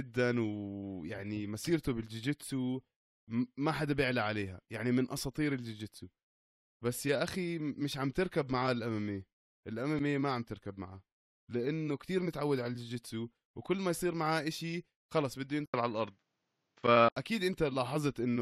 جدا ويعني مسيرته بالجوجيتسو ما حدا بيعلى عليها يعني من اساطير الجوجيتسو بس يا اخي مش عم تركب معاه الامامي إيه. الامامي إيه ما عم تركب معاه لانه كتير متعود على الجوجيتسو وكل ما يصير معاه اشي خلص بده ينزل على الارض فاكيد انت لاحظت انه